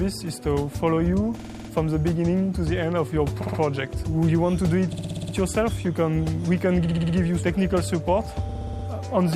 is to follow you from the beginning to the end of your project. If you want to do it yourself, you can, we can give you technical support on the